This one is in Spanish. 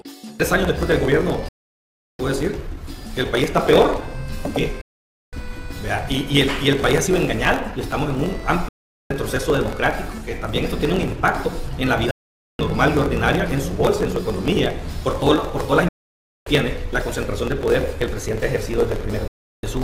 Tres años después del gobierno puedo decir que el país está peor que Y, el, y, el, país ha sido engañado y estamos en un amplio retroceso democrático, que también esto tiene un impacto en la vida normal y ordinaria en su bolsa, en su economía, por, por todas las tiene la concentración de poder que el presidente ha ejercido desde el primer de su